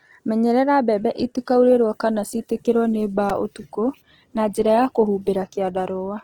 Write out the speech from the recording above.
Menyerera mbembe itikaurĩrwo kana citĩkĩrwo nĩ mbaa ũtukũ na njĩra ya kũhumbĩra kĩandarũa